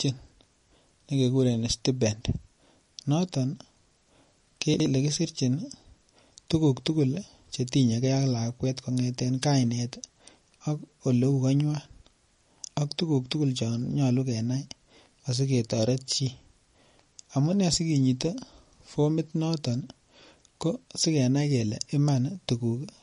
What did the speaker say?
nekekuren stipend noton keserchin tuguk tugul Che tinye ge ak lakwet kongeten kainet ak oleu konywan ak tuguk tugul chon nyolu keyai asi ketoret chi amune sikinyite formit noton ko Asi kenai Iman tuguk tugul